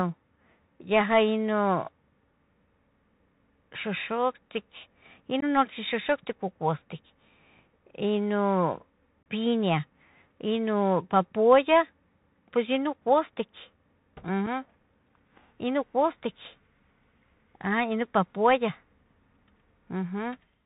yaha ino xoxoctic, ino nochi xoxoctic u custic, ino piña, ino papuayah, pues yeh non custic, uhm, ino custic, aha ino papuayah, uhm.